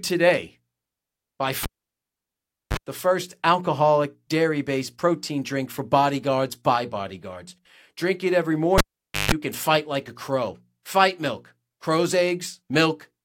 today by Fight the first alcoholic dairy-based protein drink for bodyguards by bodyguards. Drink it every morning you can fight like a crow. Fight Milk, crow's eggs, milk